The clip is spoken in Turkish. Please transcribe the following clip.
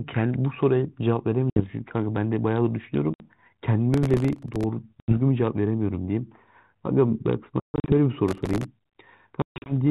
kendi bu soruya cevap veremeyeceğim. Çünkü kanka ben de bayağı da düşünüyorum. Kendime bile bir doğru düzgün bir cevap veremiyorum diyeyim. Kanka bak ben sana şöyle bir soru sorayım. Kanka şimdi